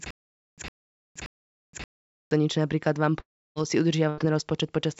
niečo napríklad vám si udržiavať ten rozpočet počas